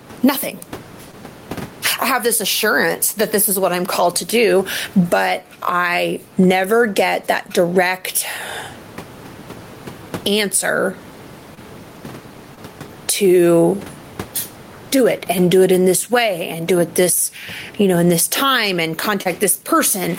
nothing. I have this assurance that this is what I'm called to do, but I never get that direct answer to do it and do it in this way and do it this you know in this time and contact this person